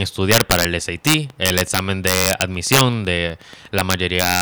estudiar para el SAT, el examen de admisión de la mayoría